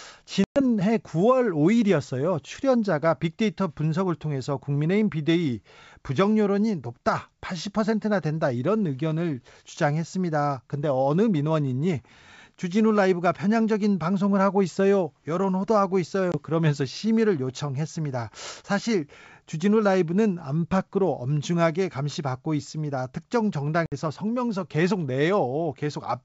지난해 9월 5일이었어요. 출연자가 빅데이터 분석을 통해서 국민의힘 비대위 부정 여론이 높다. 80%나 된다. 이런 의견을 주장했습니다. 근데 어느 민원인이 주진우 라이브가 편향적인 방송을 하고 있어요. 여론 호도하고 있어요. 그러면서 심의를 요청했습니다. 사실 주진우 라이브는 안팎으로 엄중하게 감시받고 있습니다. 특정 정당에서 성명서 계속 내요. 계속